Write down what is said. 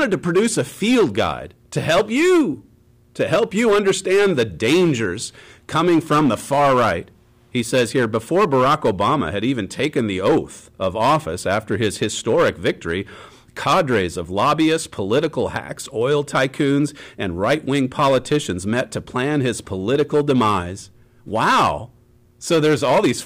to produce a field guide to help you, to help you understand the dangers coming from the far right. He says here before Barack Obama had even taken the oath of office after his historic victory, cadres of lobbyists, political hacks, oil tycoons, and right wing politicians met to plan his political demise. Wow! So there's all these